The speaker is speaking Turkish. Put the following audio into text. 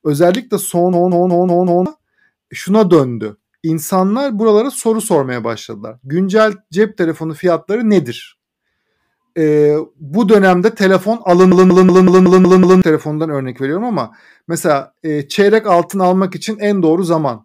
özellikle son şuna döndü. İnsanlar buralara soru sormaya başladılar. Güncel cep telefonu fiyatları nedir? E, bu dönemde telefon alınır telefonundan örnek veriyorum ama mesela e, çeyrek altın almak için en doğru zaman